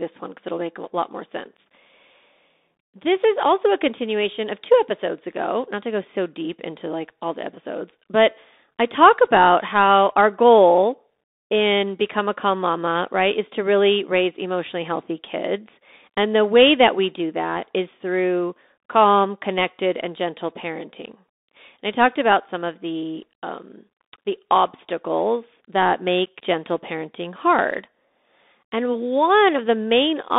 this one because it'll make a lot more sense. This is also a continuation of two episodes ago, not to go so deep into like all the episodes, but I talk about how our goal in Become a Calm Mama, right, is to really raise emotionally healthy kids. And the way that we do that is through calm, connected, and gentle parenting. And I talked about some of the um, the obstacles that make gentle parenting hard. And one of the main